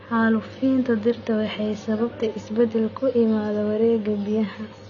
Xaalufinta dhirta waxay sababtaa isbeddel ku yimaada wareegga biyaha.